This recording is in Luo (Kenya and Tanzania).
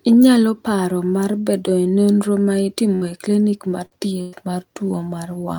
Inyalo paro mar bedo e nonro ma itimo e klinik mar thieth mar tuwo mar